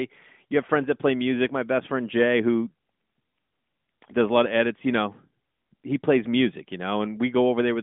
You have friends that play music. My best friend Jay, who does a lot of edits, you know, he plays music, you know, and we go over there with